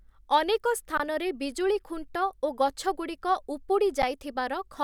ଅନେକ ସ୍ଥାନରେ ବିଜୁଳି ଖୁଣ୍ଟ ଓ ଗଛଗୁଡ଼ିକ ଉପୁଡ଼ିଯାଇଥିବାର